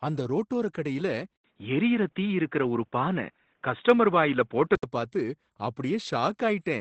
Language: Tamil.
அந்த ரோட்டோர கடையில எரியற தீ இருக்குற ஒரு பான கஸ்டமர் வாயில போட்டத பாத்து அப்படியே ஷாக் ஆயிட்டேன்.